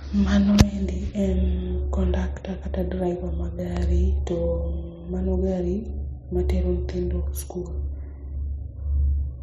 Mano endi en conductor kata driver mar gari to mano gari matero nyithindo skul.